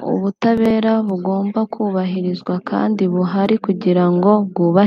ubutabera bugomba kubahirizwa kandi buhari kugira ngo